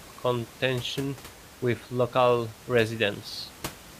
contention with local residents.